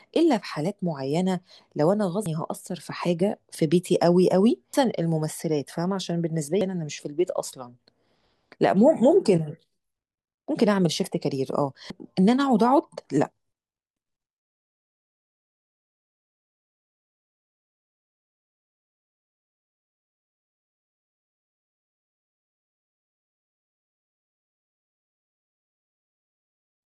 الا في حالات معينه لو انا غصب عني هاثر في حاجه في بيتي قوي قوي مثلا الممثلات فاهمه عشان بالنسبه لي شغلانه انا مش في البيت اصلا لا مم- ممكن ممكن اعمل شيفت كارير اه ان انا اقعد اقعد لا